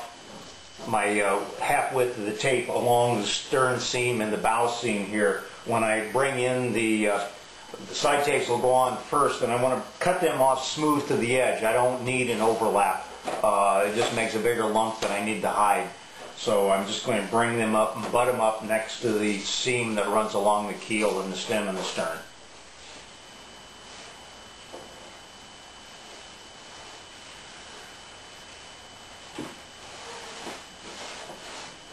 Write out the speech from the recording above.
off my uh, half width of the tape along the stern seam and the bow seam here. When I bring in the uh, the side tapes will go on first, and I want to cut them off smooth to the edge. I don't need an overlap. Uh, it just makes a bigger lump that I need to hide. So I'm just going to bring them up and butt them up next to the seam that runs along the keel and the stem and the stern.